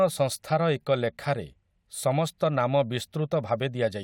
ସଂସ୍ଥାର ଏକ ଲେଖାରେ ସମସ୍ତ ନାମ ବିସ୍ତୃତ ଭାବେ ଦିଆଯାଇଛି